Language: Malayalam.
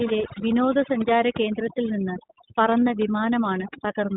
വിനോദസഞ്ചാരകേന്ദ്രത്തിൽനിന്ന് പറന്ന വിമാനമാണ് തകർന്നത്